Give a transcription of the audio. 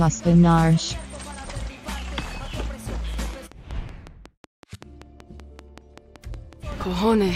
Aspenarsh. Cojones.